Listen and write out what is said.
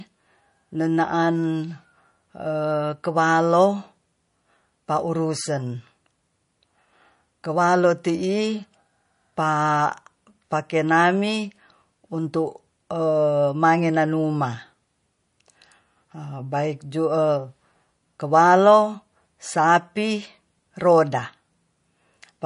nanaan kewalo paurusen kewalo tii pa pakenami untuk mangenanuma baik jua kebalo sapi roda